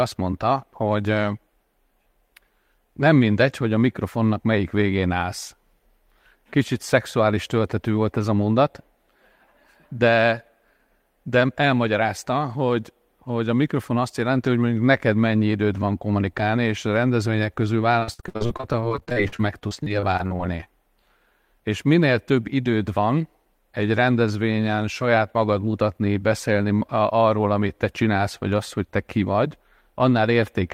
azt mondta, hogy nem mindegy, hogy a mikrofonnak melyik végén állsz. Kicsit szexuális töltetű volt ez a mondat, de, de elmagyarázta, hogy hogy a mikrofon azt jelenti, hogy mondjuk neked mennyi időd van kommunikálni, és a rendezvények közül választ ki azokat, ahol te is meg tudsz nyilvánulni. És minél több időd van egy rendezvényen saját magad mutatni, beszélni arról, amit te csinálsz, vagy azt, hogy te ki vagy, annál értékesebb